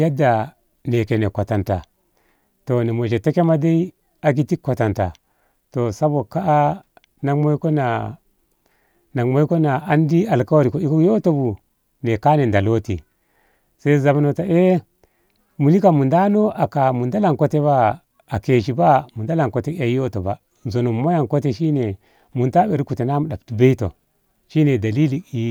yadda ne. e ke ni kotanta toh sabok ka. a na andi alkawari ko iko ƙoto bu ne ka na daloti sai zabno ta e muni kama mun dalonko te a keshi baya mu dalonko te ei ƙoto bu zono mu moyanko te shine mun er kute na mu ɗafti boito shine dalilin e